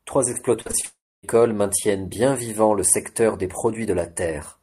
Trois exploitations.agricoles maintiennent bien vivant le secteur des produits de la terre.